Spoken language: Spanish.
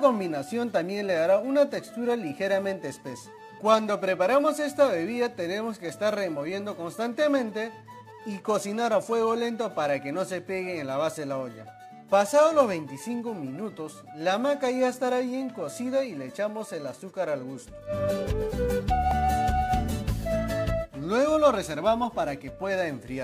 combinación también le dará una textura ligeramente espesa. Cuando preparamos esta bebida tenemos que estar removiendo constantemente y cocinar a fuego lento para que no se pegue en la base de la olla. Pasados los 25 minutos, la maca ya estará bien cocida y le echamos el azúcar al gusto. Luego lo reservamos para que pueda enfriar.